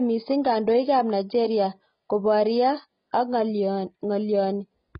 missing kandoik ab Nigeria koboryo ak ng'alyoni